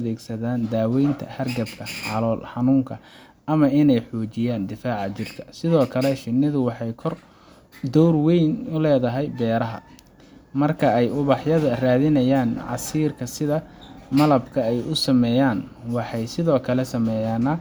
adeegsadaan daweynta hargabka, calool xanuunka, ama iney xoojiyaan difaaca jirka. Sidoo kale, shinnidu waxay door weyn ku leedahay beeraha. Marka ay ubaxa ka raadinayaan casiirka si ay malab u sameeyaan, waxay sidoo kale sameeyaan